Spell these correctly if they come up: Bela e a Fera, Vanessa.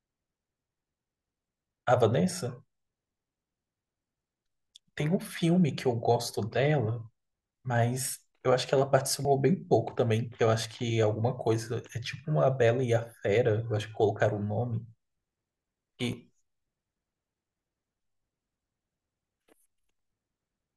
A Vanessa tem um filme que eu gosto dela, mas eu acho que ela participou bem pouco também. Eu acho que alguma coisa. É tipo uma Bela e a Fera, eu acho que colocaram o nome. E